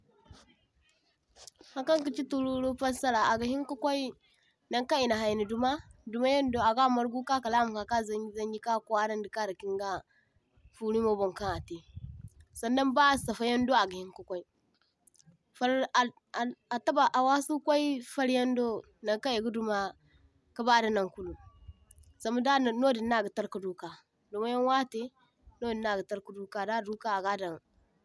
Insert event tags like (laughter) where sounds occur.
(noise) toh-toh Hankan kachi tururu fassara agahiŋ ka kwai nan kaŋ e na hayni duma, dumayando a ga marguka kalama ka ka zanji zanji ka kwaraŋdi ka dakai niga forumo ban kan atai, sannaŋ ba safayando agahin ka kwai, farr al ar a ta ba a wasu kwai faryando nankan e gaduma kabada nan kulu, zama dadan nodinno agatar ka duka, dumayaŋ watai nodinno a gatarka duka daduka agadan